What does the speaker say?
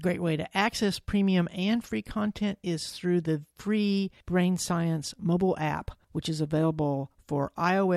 great way to access premium and free content is through the free Brain Science mobile app, which is available for iOS,